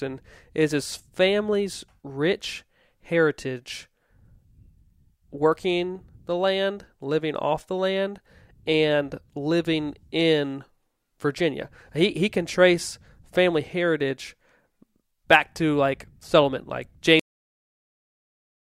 is his family's rich heritage, working the land, living off the land, and living in Virginia. He he can trace family heritage back to like settlement, like